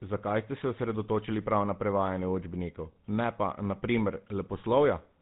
Zakaj ste se osredotočili prav na prevajanje učbenikov, ne pa, na primer, leposlovja?